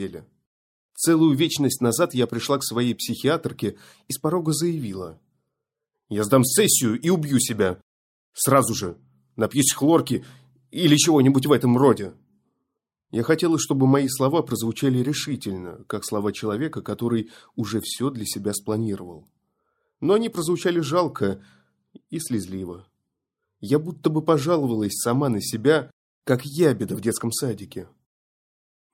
деле. Целую вечность назад я пришла к своей психиатрке и с порога заявила. «Я сдам сессию и убью себя. Сразу же. Напьюсь хлорки или чего-нибудь в этом роде». Я хотела, чтобы мои слова прозвучали решительно, как слова человека, который уже все для себя спланировал. Но они прозвучали жалко и слезливо. Я будто бы пожаловалась сама на себя как ябеда в детском садике.